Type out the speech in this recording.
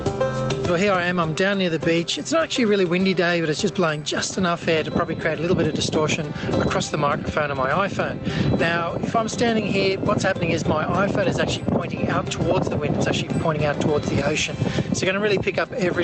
Well, here I am, I'm down near the beach. It's not actually a really windy day, but it's just blowing just enough air to probably create a little bit of distortion across the microphone on my iPhone. Now, if I'm standing here, what's happening is my iPhone is actually pointing out towards the wind. It's actually pointing out towards the ocean. So you're going to really pick up every